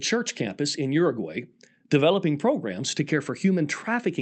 church campus in Uruguay, developing programs to care for human trafficking